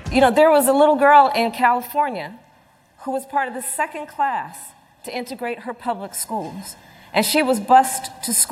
You know, there was a little girl in California who was part of the second class to integrate her public schools, and she was bused to